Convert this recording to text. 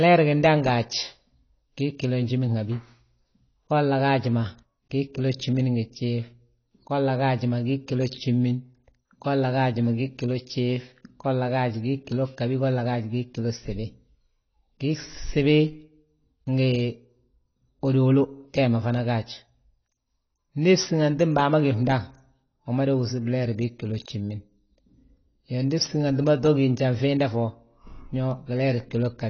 Gileer gindaŋ gaaj, gii ggilo njiminhabi, wolla gaaji ma gii ggilo gjimin ngi jiif, golla gaaj ma gii ggilo gjimin, golla gaaji ma gii ggilo gjiif, golla gaaj gii ggilo ghabi, golla gaaj gii ggilo gsibi. Gii gsibi ngi uduulu, gee ma fana gaaj. Ndi fsíŋantim baa ma gí fndaŋ, umada wúsi bleer bii ggilo gjimin, yaa ndi fsíŋanti ma gí njan fiinda fo. Ño gileeri ggilo ghabi